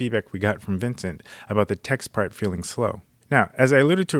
feedback we got from Vincent about the text part feeling slow. Now, as I alluded to